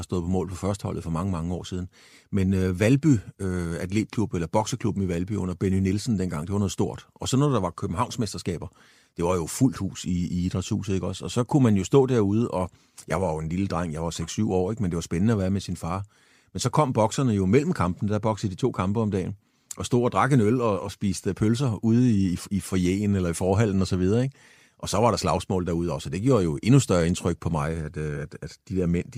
stod på mål på førsteholdet for mange, mange år siden. Men øh, Valby øh, Atletklub, eller bokseklubben i Valby under Benny Nielsen dengang, det var noget stort. Og så når der var Københavnsmesterskaber, det var jo fuldt hus i, i idrætshuset, ikke også? Og så kunne man jo stå derude, og jeg var jo en lille dreng, jeg var 6-7 år, ikke? men det var spændende at være med sin far. Men så kom bokserne jo mellem kampen, der boksede de to kampe om dagen, og stod og drak en øl og, og spiste pølser ude i, i, i forjen eller i forhallen og så videre, ikke? Og så var der slagsmål derude også, og det gjorde jo endnu større indtryk på mig, at, øh, at, at de der mænd, de